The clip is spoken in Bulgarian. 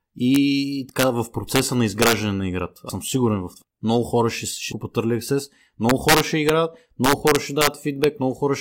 и така в процеса на изграждане на играта. Аз съм сигурен в това. Много хора ще, ще купат Early Access, много хора ще играят, много хора ще дават фидбек, много хора